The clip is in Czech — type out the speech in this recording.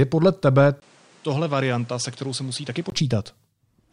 Je podle tebe tohle varianta, se kterou se musí taky počítat?